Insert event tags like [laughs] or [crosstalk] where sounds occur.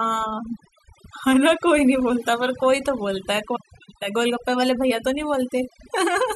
हाँ हाँ ना कोई नहीं बोलता पर कोई तो बोलता है कौन बोलता है गोलगप्पे वाले भैया तो नहीं बोलते [laughs]